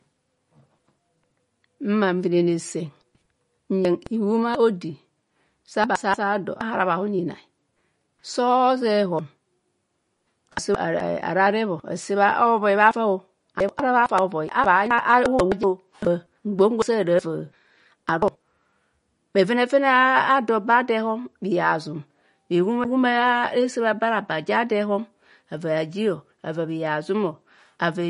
Mma nvine sen nyeng hiwum odi sa abease odo ahara bahun inai so ozeb norong asebho ara reb bhaaaafa ovoi bha isa o, ara bhafa hovoio ayubha avaa ngbon gwe asa ara ava arong ava bhuhazum iwuwume bhese ba ado ehon,